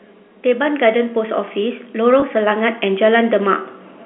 Teban Garden Post Office Lorong Selangat and Jalan Demak